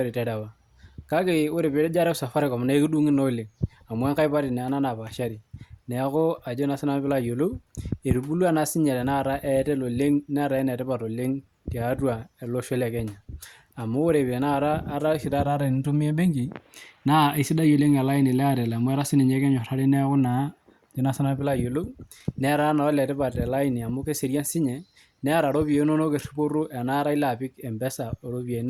terewa kaake ore peejo arew safaricom naa ekidungui oleng amu enkae paati naa enaa napashari neeku Ajo sinanu piloo ayiolou etubulua tanakata sininye Airtel oleng netaa enetipat tiatua ele Osho le Kenya amu etaa ore enitumie benkii naa esidai oleng ele aini lee Airtel amu etaa sininye kenyorari neeku Ajo Sinanu netaa oletipat ele aini neserian sininye netaa ropiani inono teripoto enakata elo apik mpesa eropiani